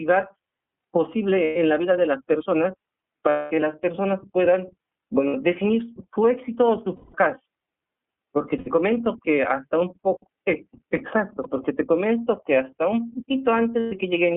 posible en la vida de las personas para que las personas puedan, bueno, definir su su éxito o su fracaso. Porque comento que hasta un poco, eh, exacto, porque te comento que hasta un poquito antes que llegue